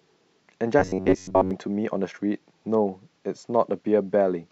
also just in case you bump into me on the streets no it's not A beer belly